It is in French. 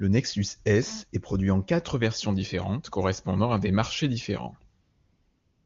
Le Nexus S est produit en quatre versions différentes correspondant à des marchés différents.